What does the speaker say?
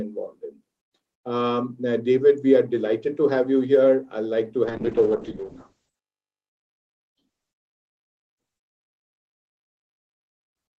involved in. Um, now, David, we are delighted to have you here. I'd like to hand it over to you now.